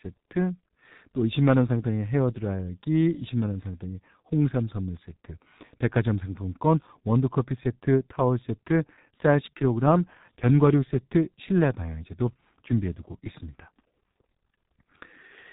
세트 또 20만 원 상당의 헤어 드라이기, 20만 원 상당의 홍삼 선물 세트, 백화점 상품권, 원두 커피 세트, 타월 세트, 쌀 10kg, 견과류 세트, 실내 방향제도 준비해 두고 있습니다.